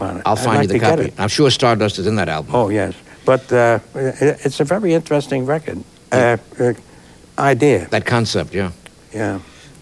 about it. I'll find I'd you the copy. I'm sure Stardust is in that album. Oh yes, but uh, it's a very interesting record yeah. Uh, uh, idea. That concept, yeah. Yeah.